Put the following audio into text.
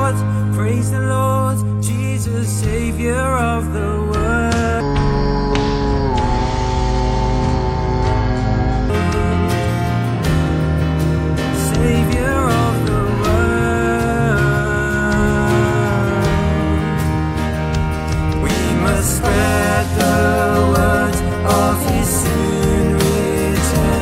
praise the Lord, Jesus, Savior of the world.